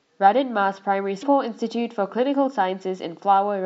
Radin Mas Primary Singapore Institute for Clinical Sciences and Flower